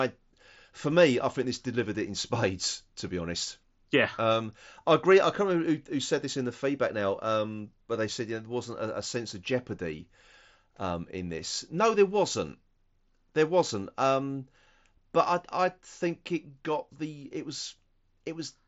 I, for me, I think this delivered it in spades. To be honest. Yeah. Um, I agree. I can't remember who, who said this in the feedback now, um, but they said you know, there wasn't a, a, sense of jeopardy um, in this. No, there wasn't. There wasn't. Um, but I, I think it got the. It was. It was